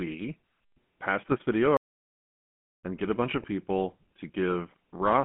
we pass this video and get a bunch of people to give Ross